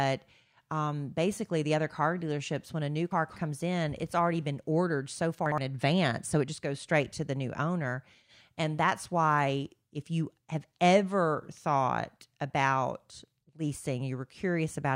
but um, basically the other car dealerships when a new car comes in, it's already been ordered so far in advance, so it just goes straight to the new owner. And that's why if you have ever thought about leasing, you were curious about